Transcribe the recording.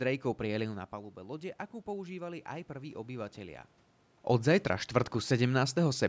drejkov prieliv na palube lode, akú používali aj prví obyvatelia. Od zajtra štvrtku 17.